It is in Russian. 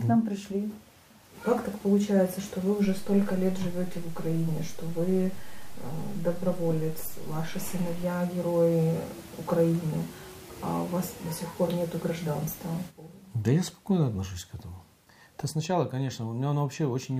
к нам пришли. Как так получается, что вы уже столько лет живете в Украине, что вы э, доброволец, ваши сыновья герои Украины, а у вас до сих пор нет гражданства? Да я спокойно отношусь к этому. Да сначала, конечно, у меня оно вообще очень